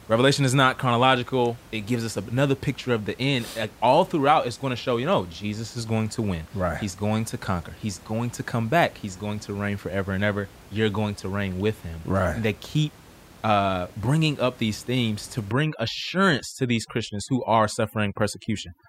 Revelation is not chronological. It gives us another picture of the end. Like all throughout, it's going to show, you know, Jesus is going to win. Right. He's going to conquer. He's going to come back. He's going to reign forever and ever. You're going to reign with him. Right. And they keep uh, bringing up these themes to bring assurance to these Christians who are suffering persecution.